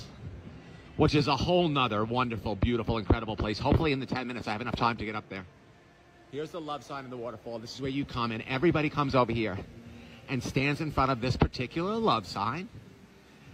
which is a whole nother wonderful, beautiful, incredible place. Hopefully in the 10 minutes, I have enough time to get up there. Here's the love sign and the waterfall. This is where you come in. Everybody comes over here and stands in front of this particular love sign